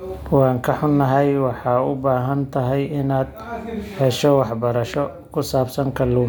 Waan ka xunnahay, waxaad u baahan tahay inaad hesho waxbarasho ku saabsan